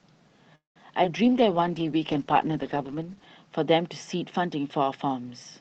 I dream that one day we can partner the Government for them to seed funding for our farms